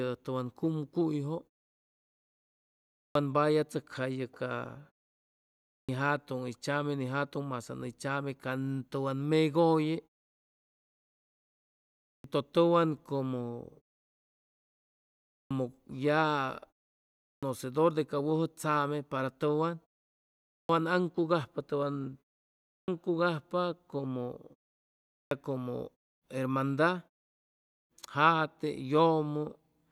ye tʉwan cumcuyjʉ tʉwan balla chʉcjayʉ ca jatʉŋ hʉy tzame ni jatʉŋ masaŋ hʉy tzame can tʉwan mejʉlle entʉ tʉwan como como ya conocedor de ca wʉjʉ tzame para tʉwan tʉwan aŋcugajpa tʉwan aŋcugajpa como como hermandad jate, yʉmʉ